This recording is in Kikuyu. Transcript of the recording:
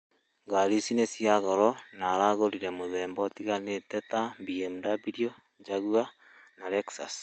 Ngarĩ ĩcĩ nĩcĩa goro na aragũrĩre muthemba ũtĩganĩte na BMW, jaguar na Lexus